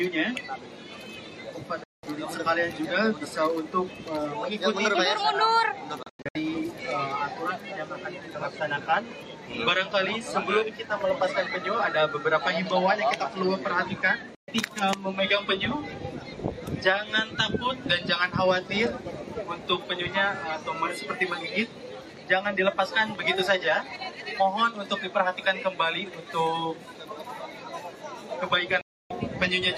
penyunya pada hadirin sekalian juga bisa untuk eh, mengikuti ya, mundur, ya. mundur. dari eh, aturan yang akan kita laksanakan. Barangkali sebelum kita melepaskan penyu ada beberapa himbauan yang kita perlu perhatikan ketika memegang penyu. Jangan takut dan jangan khawatir untuk penyunya atau seperti menggigit jangan dilepaskan begitu saja. Mohon untuk diperhatikan kembali untuk kebaikan penyunya